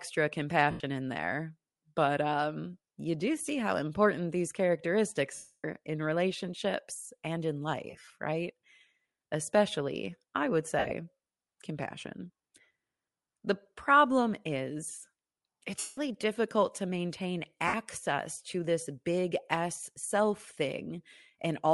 extra compassion in there, but um, you do see how important these characteristics are in relationships and in life, right? Especially, I would say, compassion. The problem is, it's really difficult to maintain access to this big S self thing and